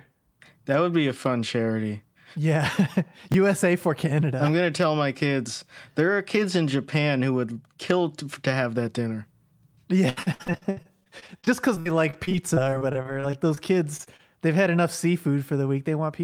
That would be a fun charity. Yeah. USA for Canada. I'm gonna tell my kids. There are kids in Japan who would kill to, have that dinner. Yeah. Just because they like pizza or whatever. Like those kids, they've had enough seafood for the week. They want